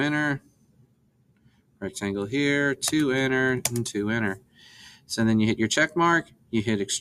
enter. Rectangle here, two enter, and two enter. So then you hit your check mark, you hit